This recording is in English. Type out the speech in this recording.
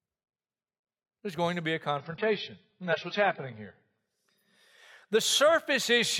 There's going to be a confrontation. And that's what's happening here. The surface issue